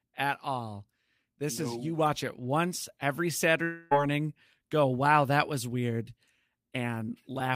at all. This no. is you watch it once every Saturday morning, go, wow, that was weird, and laugh